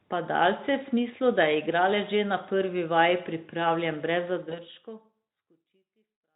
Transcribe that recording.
Padalce v smislu, da je igralec že na prvi vaji pripravljen brez zadržkov skočiti v